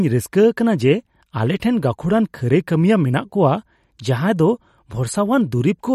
ᱨᱟᱹᱥᱠᱟᱹ ᱟᱠᱟᱱᱟ ᱡᱮ ᱟᱞᱮᱴᱷᱮᱱ ᱜᱟᱹᱠᱷᱩᱲᱟᱱ ᱠᱷᱟᱹᱨᱟᱹᱭ ᱠᱟᱹᱢᱤᱭᱟᱹ ᱢᱮᱱᱟᱜ ᱠᱚᱣᱟ ᱡᱟᱦᱟᱸ ᱫᱚ ᱵᱷᱚᱨᱥᱟᱣᱟᱱ ᱫᱩᱨᱤᱵ ᱠᱚ